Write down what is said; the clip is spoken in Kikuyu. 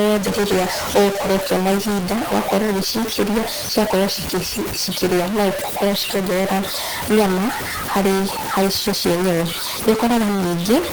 rĩothe rĩrĩa ũgũkorwo ũkĩona ihinda, ũgakorwo ũgĩcikĩria, cigakorwo cikĩ cikĩrĩa nogakora cikĩongerera nyama, harĩ harĩ cio cienyewe, nĩũkoraga ningĩ,